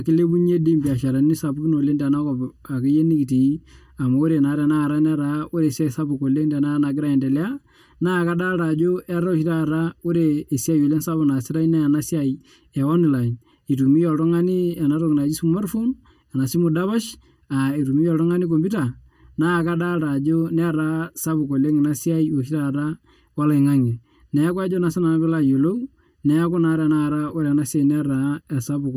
kilepunyie doi mbiasharani kumok oleng tenakop akeyie nikitii. Amu ore akeyie esiai saai sapuk nagira aendelea ,naa kadol ajo etaa ore ashu taata esiai sapuk naasitae naa ena siai eonline eitumia oltungani smartphone[cs,ena simu dapash, eitumiyia oltungani komputa, netaa sapuk ina siai oshi taata oloingange ,neeku naa ore ena siai netaa sapuk